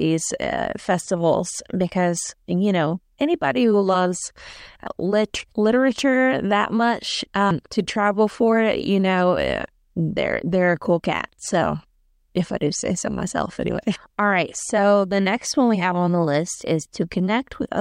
these uh, festivals because, you know, anybody who loves uh, lit- literature that much um, to travel for it, you know, uh, they're, they're a cool cat. So if I do say so myself anyway. All right, so the next one we have on the list is to connect with